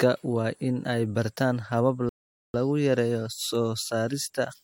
waa in ay bartaan habab lagu yareeyo soo saarista